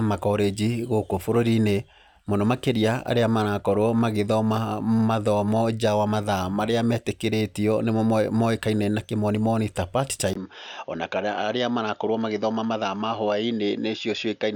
makorĩnji gũkũ bũruri-inĩ, mũno makĩria arĩa marakorwo magĩthoma mathomo nja wa mathaa marĩa metĩkĩrĩtio nĩmo moĩkaine na kĩmonimoni ta [c] part time, ona kana arĩa marakorwo magĩthoma mathaa ma hwaĩ-inĩ nĩmo moĩkaine